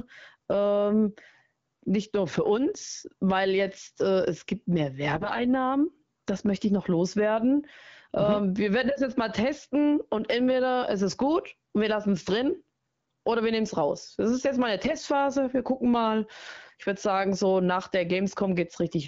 Ähm, nicht nur für uns, weil jetzt äh, es gibt mehr Werbeeinnahmen. Das möchte ich noch loswerden. Mhm. Ähm, wir werden das jetzt mal testen und entweder es ist gut, wir lassen es drin oder wir nehmen es raus. Das ist jetzt mal eine Testphase. Wir gucken mal. Ich würde sagen, so nach der Gamescom geht es richtig